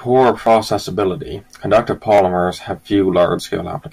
poor processability, conductive polymers have few large-scale